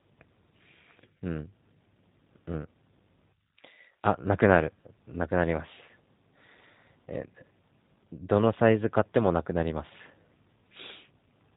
うん、うん。あ、なくなる。なくなります。どのサイズ買ってもなくなります。